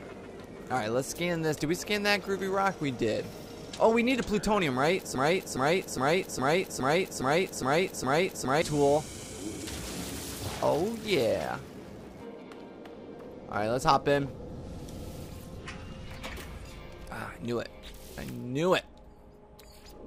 Alright, let's scan this. Did we scan that groovy rock? We did. Oh, we need a plutonium, right? So multi-tool. Oh, yeah. Alright, let's hop in. Ah, I knew it. I knew it